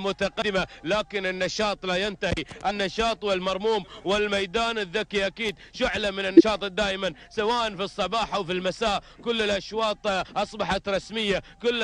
المتقدمة لكن النشاط لا ينتهي النشاط والمرموم والميدان الذكي أكيد شعلة من النشاط دائما سواء في الصباح أو في المساء كل الأشواط أصبحت رسمية كل